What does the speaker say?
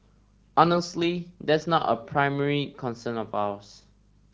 honestly that's not a primary concern of ours